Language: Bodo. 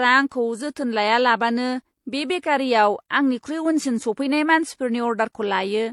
आंखौ जोथोन लायालाबानो बे बेकारियाव आंनिख्रुइ उनसिन सौफैनाय मानसिफोरनि अर्डारखौ लायो,